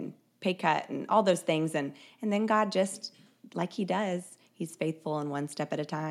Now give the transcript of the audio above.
pay cut and all those things and and then God just like he does he's faithful and one step at a time